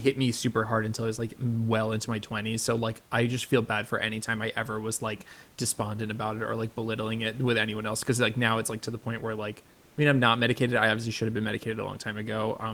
hit me super hard until I was like well into my 20s so like I just feel bad for any time I ever was like despondent about it or like belittling it with anyone else cuz like now it's like to the point where like I mean I'm not medicated I obviously should have been medicated a long time ago